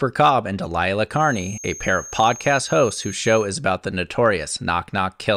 Cobb and Delilah Carney, a pair of podcast hosts whose show is about the notorious Knock Knock